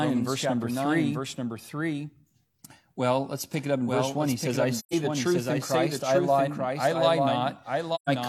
Romans chapter 9 and verse number 3, well, let's pick it up in verse 1. He says, I say the truth in Christ, I lie, I lie not, my